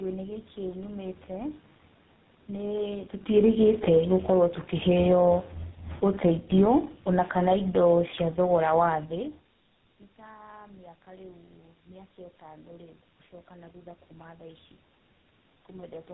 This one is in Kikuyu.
gĩkĩ nyumĩte, nĩ tũtiĩrĩgĩte gũkorwo tũkĩheyo ũteithio, ona kana indo cia thogora wathiĩ, nĩ ta mĩaka rĩu, mĩaka ĩtano rĩu gũcoka na thutha kuma thaa ici, kuma hĩndĩa